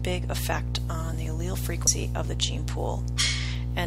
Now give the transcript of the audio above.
big effect on the allele frequency of the gene pool, and